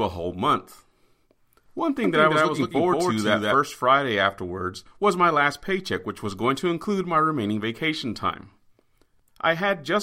a whole month. One thing that I was looking forward to that first Friday afterwards was my last paycheck, which was going to include my remaining vacation time. I had just